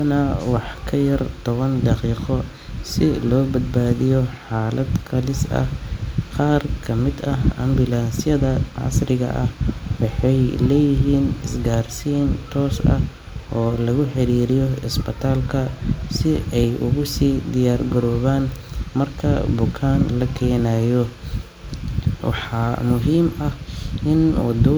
badanaa wax ka yar toban daqiiqo, si loo badbaadiyo xaalad halis ah. Qaar ka mid ah ambulance-yada casriga ah waxay leeyihiin isgaarsiin toos ah oo lagu xiriiriyo isbitaalka si ay ugu sii diyaargaroobaan marka bukaan la keenayo. Waxaa muhiim ah in